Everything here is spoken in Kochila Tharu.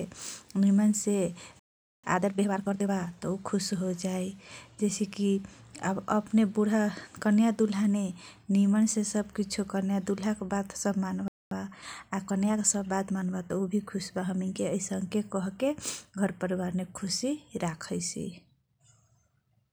निमनसे आदर बेवाहार करदेबा तह खुस होजाइ पैसेकी आब अपने ब बरहा कन्या दुल्हाने निमनसे सबकीछियो कन्या दुल्दाके बात सब मानबा आ कन्या के बात मानबा तह उभी खुस बा हमैनके आइसनके कहके घरने घरपरिबारने खुसी राखैसी ।